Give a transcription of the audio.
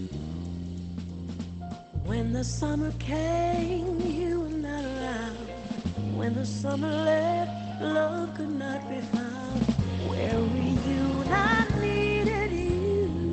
the summer came, you were not around. When the summer left, love could not be found. Where were you when I needed you